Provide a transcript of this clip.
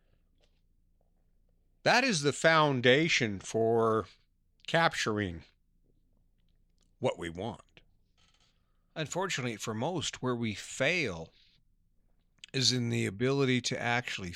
That is the foundation for capturing what we want. Unfortunately, for most, where we fail is in the ability to actually